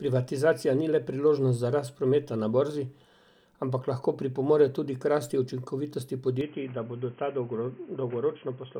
Privatizacija ni le priložnost za rast prometa na borzi, ampak lahko pripomore tudi k rasti učinkovitosti podjetij, da bodo ta dolgoročno